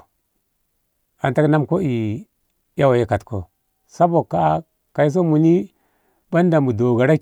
ei woi katko sabok ka. a kaiso muni banda mu dogore